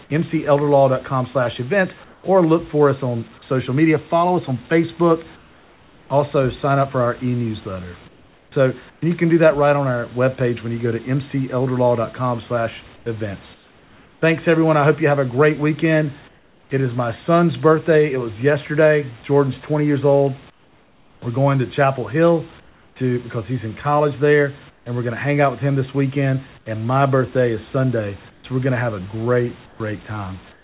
mcelderlaw.com slash events or look for us on social media follow us on facebook also sign up for our e-newsletter so and you can do that right on our webpage when you go to mcelderlaw.com slash events Thanks, everyone. I hope you have a great weekend. It is my son's birthday. It was yesterday. Jordan's 20 years old. We're going to Chapel Hill to because he's in college there, and we're going to hang out with him this weekend. And my birthday is Sunday, so we're going to have a great, great time.